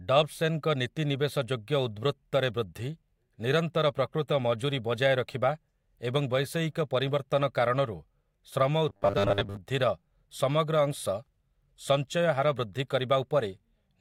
ଡବ୍ ସେନ୍‌ଙ୍କ ନୀତି ନିବେଶ ଯୋଗ୍ୟ ଉଦ୍ୱୃତ୍ତରେ ବୃଦ୍ଧି, ନିରନ୍ତର ପ୍ରକୃତ ମଜୁରୀ ବଜାୟ ରଖିବା ଏବଂ ବୈଷୟିକ ପରିବର୍ତ୍ତନ କାରଣରୁ ଶ୍ରମ ଉତ୍ପାଦନରେ ବୃଦ୍ଧିର ସମଗ୍ର ଅଂଶ ସଞ୍ଚୟ ହାର ବୃଦ୍ଧି କରିବା ଉପରେ